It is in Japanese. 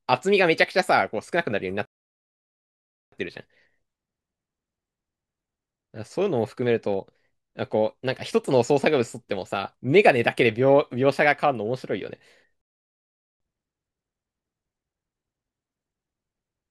厚みがめちゃくちゃさ、こう少なくなるようになってるじゃん。そういうのも含めると、なんかこう、なんか一つの創作物とってもさ、メガネだけで描、描写が変わるの面白いよね。